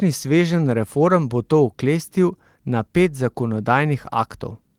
sveženj reform bo to oklestil na pet zakonodajnih aktov.